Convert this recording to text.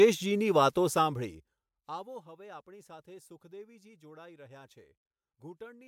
રાજેશજીની વાતો સાંભળી, આવો હવે આપણી સાથે સુખદેવીજી જોડાઈ રહ્યા છે, ઘૂંટણની